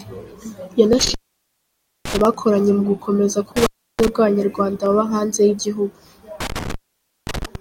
Yanashimiye bakoranye mu gukomeza kubaka bw’abanyarwanda baba hanze y’igihugu.